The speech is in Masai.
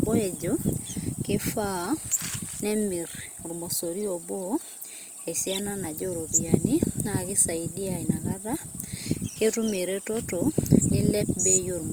ejo kifaa nemir omosori obo esiana naje oropiani, na kisaidia ina kata ketum eretoto, eilep bei